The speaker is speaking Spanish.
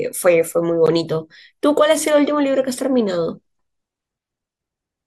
fue, fue muy bonito. ¿Tú cuál ha sido el último libro que has terminado?